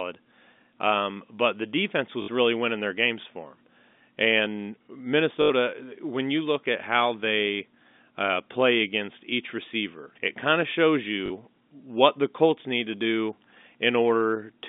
Um, but the defense was really winning their games for them. And Minnesota, when you look at how they uh, play against each receiver, it kind of shows you what the Colts need to do in order